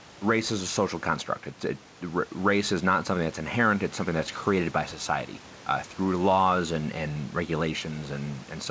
race is a social construct. It's, it, race is not something that's inherent, it's something that's created by society uh, through laws and, and regulations and, and stuff